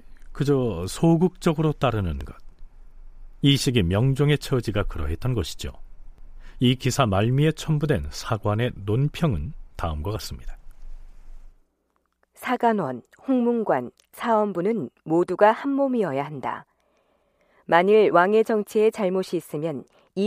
그저 소극적으로 따르는 것. 이 시기 명종의 처지가 그러했던 것이죠. 이 기사 말미에 첨부된 사관의 논평은 다음과 같습니다. 사관원, 홍문관, 사원부는 모두가 한 몸이어야 한다. 만일 왕의 정치에 잘못이 있으면